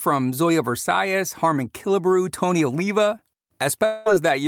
from Zoilo Versalles, Harmon Killebrew, Tony Oliva. As special as that